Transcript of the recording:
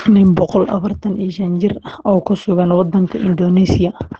Nin boqol iyo afartaan iyo shan jir ah oo ku sugan Indonesia